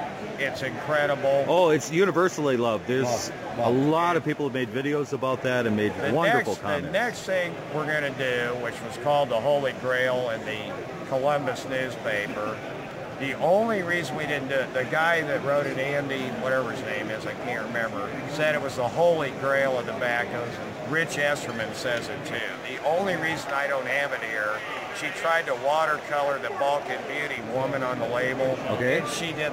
It's incredible. Oh, it's universally loved. There's a lot of people have made videos about that and made wonderful next, comments. The next thing we're going to do, which was called the Holy Grail in the Columbus newspaper, the only reason we didn't do it, the guy that wrote it, Andy, whatever his name is, I can't remember, said it was the holy grail of tobaccos. Rich Esserman says it too. The only reason I don't have it here, she tried to watercolor the Balkan Beauty woman on the label. Okay. And she didn't